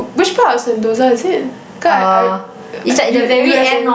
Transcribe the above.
which part of Sentosa is it cause I I U u_s_s